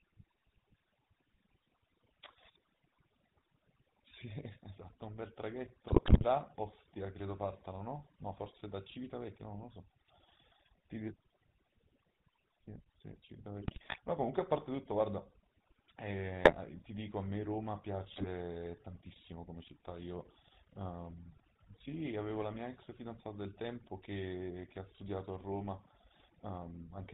Sì, esatto, un bel traghetto da Ostia, credo partano, no? No, forse da Civitavecchia, no, non lo so. Ti dirò. Sì, sì, Civita Vecchia. No, comunque a parte tutto, guarda, eh, eh, ti dico, a me Roma piace tantissimo come città. Io, ehm, sì, avevo la mia ex fidanzata del tempo che, che ha studiato a Roma, ehm, anche